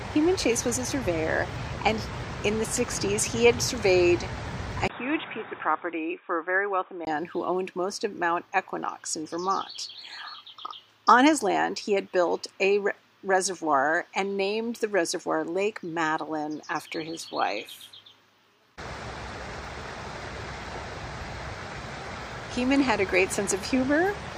Heman Chase was a surveyor, and in the 60s, he had surveyed a huge piece of property for a very wealthy man who owned most of Mount Equinox in Vermont. On his land, he had built a re reservoir and named the reservoir Lake Madeleine after his wife. Heman had a great sense of humor,